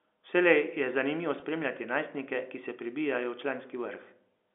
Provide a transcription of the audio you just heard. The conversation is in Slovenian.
Vselej je zanimivo spremljati najstnike, ki se prebijajo v članski vrh.